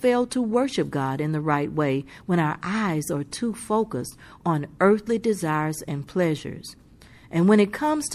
fail to worship God in the right way when our eyes are too focused on earthly desires and pleasures. And when it comes